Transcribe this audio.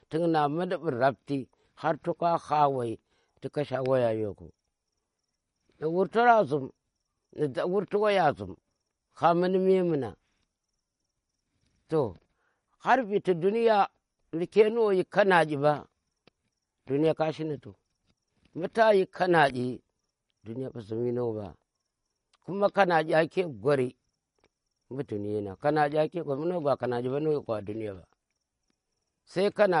tuk na mundi mbu rapti, har to ko haa wai ti kasha waya yo ku nu wurtoran zhum nu warti wayan zhum ha mundi memuna to har viti dunya mbuke noyi kanadi mba dunya kashi nito mbu tayi kanadi to dunya mbu zum yino mba kuma kanadi ke gwari mbu dunye nang kanadi kye gwar mbu no gwa kanadi ba no gwa kanadi no gwa dunya mba sai kanadi